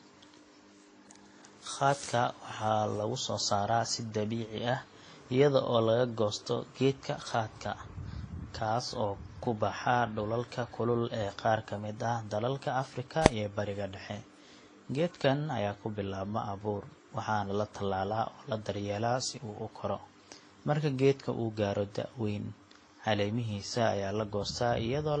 Khatka waxaa lagu soo saaraa si dabiici ah iyada oo laga goosto geedka khatka, kaas oo ku baxa dhulalka kulul ee qaar ka mid ah dalalka Afrika iyo Bariga Dhexe. Geedkan ayaa ka bilaabma abuur, waxaana la tallaa oo la daryeelaa si uu u koro. Marka geedka uu gaadho da' weyn, caleemihiisa ayaa la goostaa iyadoo